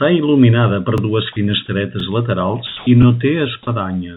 il·luminada per dues finestretes laterals i no té espadanya.